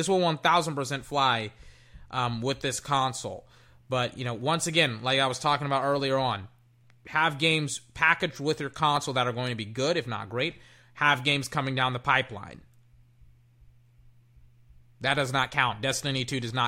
will 1000% fly um, with this console. But, you know, once again, like I was talking about earlier on, have games packaged with your console that are going to be good, if not great. Have games coming down the pipeline. That does not count. Destiny 2 does not